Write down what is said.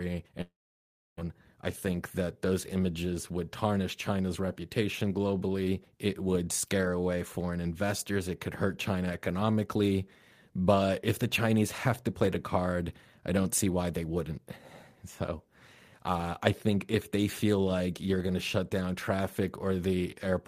and I think that those images would tarnish China's reputation globally. It would scare away foreign investors. It could hurt China economically. But if the Chinese have to play the card, I don't see why they wouldn't. So uh, I think if they feel like you're going to shut down traffic or the